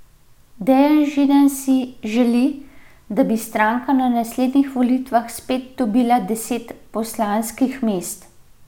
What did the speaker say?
Dejan Židan si želi, da bi stranka na naslednjih volitvah spet dobila deset poslanskih mest.